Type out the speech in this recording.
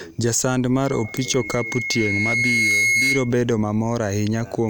Jasand' mar opich okapu tieng mabiro biro bedo mamor ahinya kuom